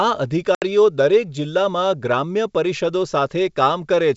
આ અધિકારીઓ દરેક જિલ્લામાં ગ્રામ્ય પરિષદો સાથે કામ કરે